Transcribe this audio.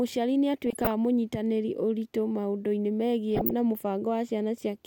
mũciari nĩ atuĩkaga mũnyitanĩri ũritũ maũndũ-inĩ megiĩ na mũbango wa Ciana ciake.